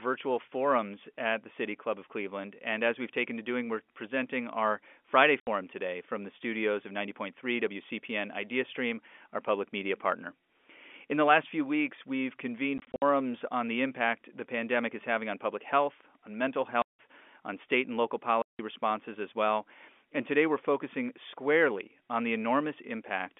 virtual forums at the City Club of Cleveland. And as we've taken to doing, we're presenting our Friday forum today from the studios of 90.3 WCPN IdeaStream, our public media partner. In the last few weeks, we've convened forums on the impact the pandemic is having on public health, on mental health, on state and local policy responses as well. And today we're focusing squarely on the enormous impact